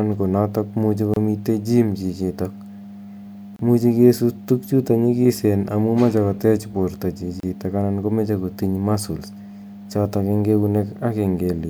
ko notok imuchi komitei gym chichitok. Imuchi kesut tugchuta nyikisen amu mache kotech porto chichitok anan ko mache kotinh muscles chotok eng' keunek ak eng' keliek.